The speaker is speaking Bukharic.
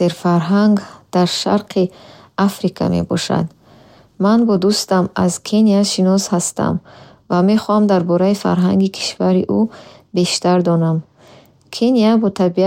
серфарҳанг дар шарқи Африка мебошад. Ман бо дӯстам аз Кения шинос ҳастам ва мехоҳам дар бораи фарҳанги кишвари ӯ бештар донам. Кения бо табиати